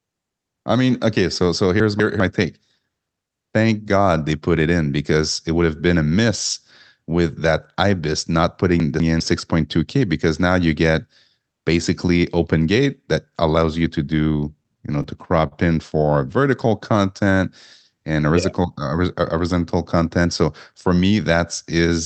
I mean, okay, so so here here's my take. Thank God they put it in because it would have been a miss with that IBIS not putting in the 6.2K because now you get basically open gate that allows you to do, you know, to crop in for vertical content and horizontal yeah. horizontal content. So for me, that is